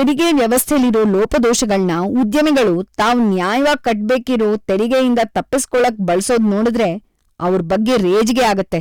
ತೆರಿಗೆ ವ್ಯವಸ್ಥೆಲಿರೋ ಲೋಪದೋಷಗಳ್ನ ಉದ್ಯಮಿಗಳು ತಾವ್‌ ನ್ಯಾಯವಾಗ್‌ ಕಟ್ಬೇಕಿರೋ ತೆರಿಗೆಯಿಂದ ತಪ್ಪಿಸ್ಕೊಳಕ್‌ ಬಳ್ಸೋದ್ನೋಡುದ್ರೆ ಅವ್ರ್ ಬಗ್ಗೆ ರೇಜಿಗೆ ಆಗತ್ತೆ.